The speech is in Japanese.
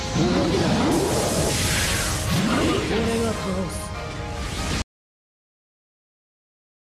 倒す